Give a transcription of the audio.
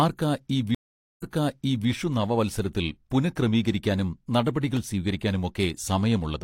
ആർക്കാ ഈ വിഷു നവവത്സരത്തിൽ പുനഃക്രമീകരിക്കാനും നടപടികൾ സ്വീകരിക്കാനും ഒക്കെ സമയം ഉള്ളത്